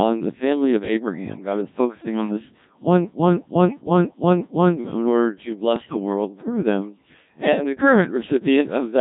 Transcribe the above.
on the family of Abraham. God is focusing on this one in order to bless the world through them. And the current recipient of